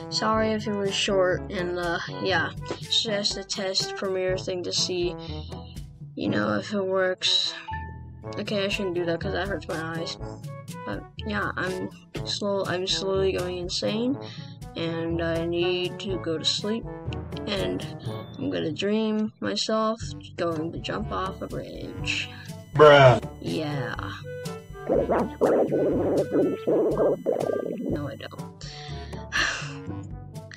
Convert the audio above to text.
sorry if it was short, and uh, yeah, it's just a test premiere thing to see, you know, if it works. Okay, I shouldn't do that because that hurts my eyes. But yeah, I'm slow. I'm slowly going insane, and I need to go to sleep and I'm gonna dream myself going to jump off a bridge. Bruh. Yeah. No, I don't.